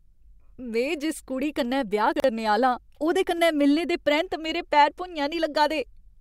में जिस कुड़ी कन्नै ब्याह् करने आह्‌ला आं ओह्दे कन्नै मिलने दे परैंत्त मेरे पैर भुञां निं लग्गा दे।